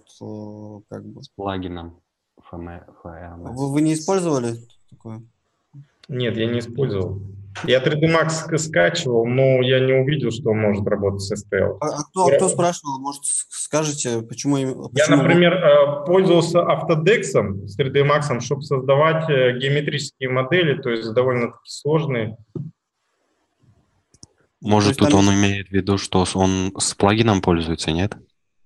вот, как бы. С плагином FMS. А вы, вы не использовали такое? Нет, я не использовал. Я 3D Max скачивал, но я не увидел, что он может работать с STL. А, а кто, а я... кто спрашивал? Может, скажете, почему... почему я, например, э, пользовался Autodex с 3D Max, чтобы создавать э, геометрические модели, то есть довольно-таки сложные. Может, тут он имеет в виду, что он с плагином пользуется, нет?